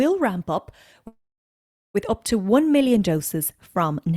will ramp up with up to 1 million doses from